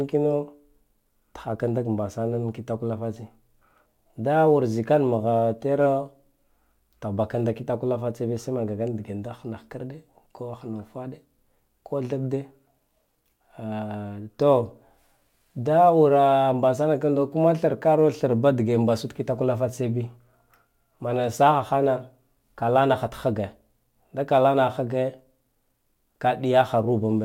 tsinkin tshaka dik mbasanane nkitwla fatsiya da wur zikan mgha tera bakanda kitwal fatsiya bi sai man gakanda dege dik khna gukɗe ko ghna ufaɗe ko thde a to da wura mbasana kando kuma thr karo thba dge mbasud kikwla fatsiya bi mana sagha khana kalanhad khge da kalanaghd khge ka ɗiyakha rubumbe